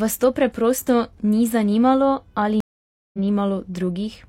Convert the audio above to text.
Vas to preprosto ni zanimalo ali zanimalo drugih?